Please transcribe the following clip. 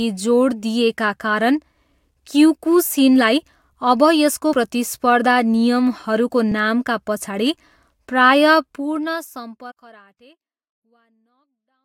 जोड दिइएका कारण, क्योकुसिनलाई अब यसको प्रतिस्पर्धा नियमहरूको नामका पछाडि प्रायः 'पूर्ण सम्पर्क कराटे' वा 'नकडाउन